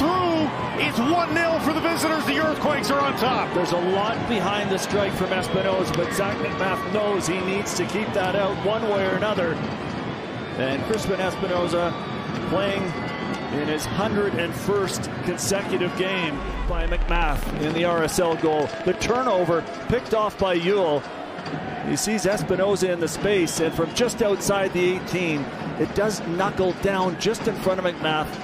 through. It's 1-0 for the visitors. The Earthquakes are on top. There's a lot behind the strike from Espinoza, but Zach MacMath knows he needs to keep that out one way or another. And Cristian Espinoza playing in his 101st consecutive game by MacMath in the RSL goal. The turnover picked off by Yueill. He sees Espinoza in the space, and from just outside the 18, it does knuckle down just in front of MacMath.